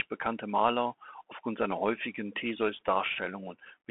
bekannte Maler aufgrund seiner häufigen Theseus-Darstellungen mit